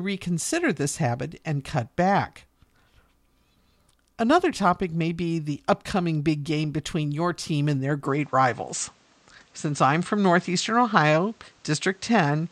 reconsider this habit and cut back. Another topic may be the upcoming big game between your team and their great rivals. Since I'm from Northeastern Ohio, District 10,